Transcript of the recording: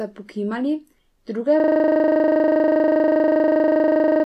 pokimali, druge